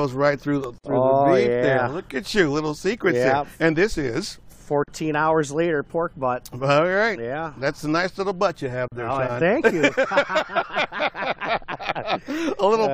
goes right through the through oh, the beef yeah. there. Look at you, little secrets yep. there. And this is. 14 hours later, pork butt. All right. Yeah. That's a nice little butt you have there, All right, Sean. Thank you. a little